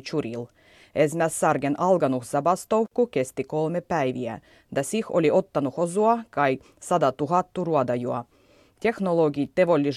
churil. sargen alganut zabastoukku kesti kolme päiviä, da sih oli ottanut osua kai sada tuhattu ruodajua. Teknologi tevollisuon